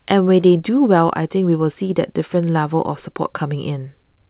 and when they do well I think we will see that different level of support coming in